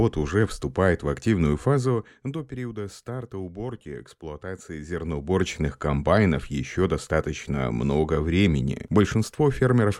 уже вступает в активную фазу, до периода старта уборки и эксплуатации зерноуборочных комбайнов еще достаточно много времени. Большинство фермеров